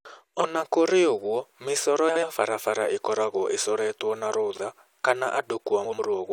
O na kũrĩ ũguo, mĩcoro ya barabara ĩkoragwo icoretwo na rũtha kana andũ kũamũrwa